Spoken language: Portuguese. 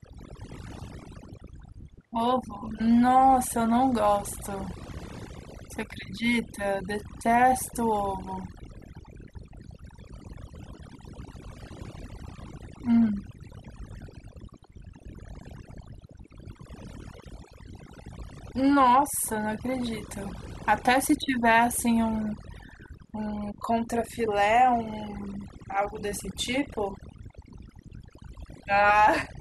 Ovo? Nossa, eu não gosto. Você acredita? Detesto ovo. Hum. Nossa, não acredito. Até se tiver assim um. Um contrafilé, um algo desse tipo? Ah,